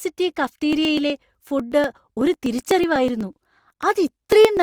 കഫറ്റീരിയയിലെ food ഒരു തിരിച്ചറിവായിരുന്നു. അത് ഇത്രേം